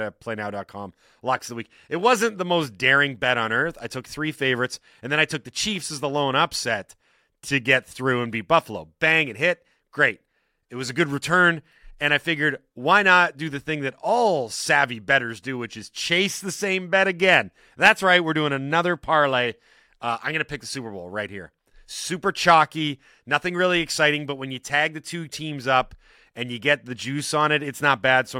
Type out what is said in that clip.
a playnow.com locks of the week. It wasn't the most daring bet on earth. I took three favorites, and then I took the Chiefs as the lone upset to get through and beat Buffalo. Bang, it hit. Great. It was a good return. And I figured, why not do the thing that all savvy betters do, which is chase the same bet again? That's right, we're doing another parlay. Uh, I'm going to pick the Super Bowl right here. Super chalky, nothing really exciting, but when you tag the two teams up and you get the juice on it, it's not bad. So